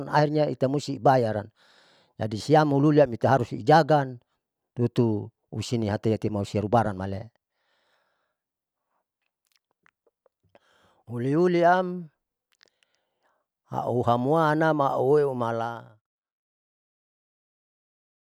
ahirnya itamusti bayaram jadi siam uliuliam itamusti harus ijagan hutu usitihayati malusia rubarang male'e, uliuliam auhamuanna auweu umalaautoto